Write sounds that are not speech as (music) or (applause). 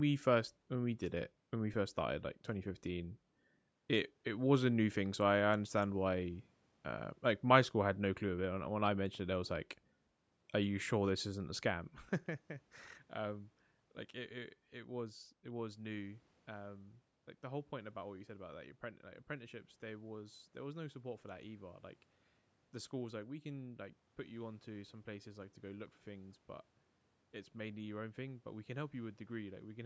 we first when we did it, when we first started, like 2015, it it was a new thing, so I understand why. Uh, like my school had no clue of it, and when I mentioned it, I was like, "Are you sure this isn't a scam?" (laughs) um, like it, it, it was it was new. Um, like the whole point about what you said about like, apprent- like apprenticeships, there was there was no support for that either. Like the school's like we can like put you onto some places like to go look for things, but it's mainly your own thing, but we can help you with degree. Like we can